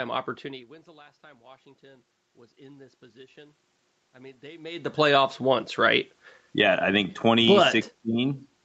opportunity. When's the last time Washington was in this position? I mean, they made the playoffs once, right? Yeah, I think 2016.